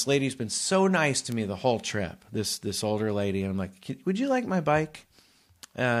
lady's been so nice to me the whole trip. This this older lady, and I'm like, "Would you like my bike? Uh,